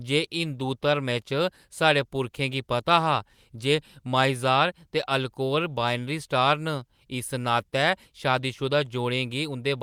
जे हिंदू धर्मै च साढ़े पुरखें गी पता हा जे माइज़ार ते अल्कोर बाइनरी स्टार न, इस नातै शादीशुदा जोड़ें गी उं'दे